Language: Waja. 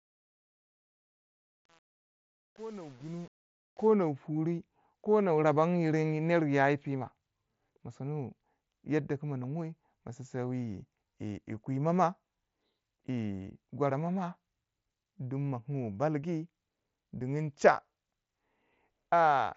yo tau ko na wu gwini, ko nawu puri. ko nuwa raban yiranyi ner wu ya yi pima mo soni yadakama ninguwi mo sinsiye yi yo, yi yi kwimo ma, yi gwaranma ma din mo kinu balgi dinin cha. A